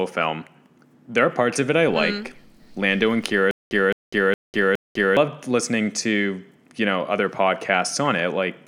film. There are parts of it I mm-hmm. like, mm-hmm. Lando and Qi'ra loved listening to you know other podcasts on it, like